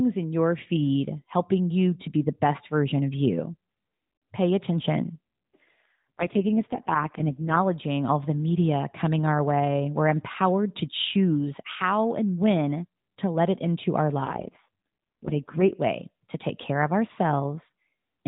in your feed helping you to be the best version of you? Pay attention. By taking a step back and acknowledging all of the media coming our way, we're empowered to choose how and when to let it into our lives. What a great way to take care of ourselves